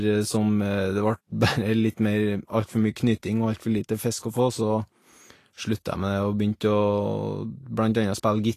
ettersom det vart bare litt mer alt for mye knyting og alt for lite fisk å få, så slutta jeg med det og begynte å blant anna spille